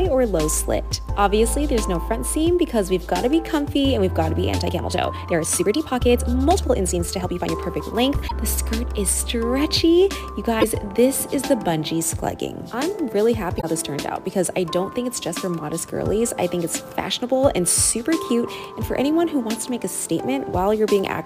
or low slit. Obviously, there's no front seam because we've got to be comfy and we've got to be anti-camel toe. There are super deep pockets, multiple inseams to help you find your perfect length. The skirt is stretchy. You guys, this is the bungee sklegging. I'm really happy this turned out because I don't think it's just for modest girlies. I think it's fashionable and super cute and for anyone who wants to make a statement while you're being